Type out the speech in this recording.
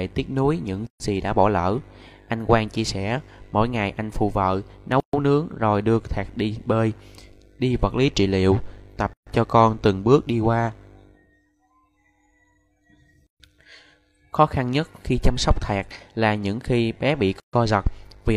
tiếc nuối những gì đã bỏ lỡ. Anh Quang chia sẻ, mỗi ngày anh phụ vợ, nấu nướng rồi đưa Thạc đi bơi, đi vật lý trị liệu, tập cho con từng bước đi qua Khó khăn nhất khi chăm sóc thạc là những khi bé bị co giật vì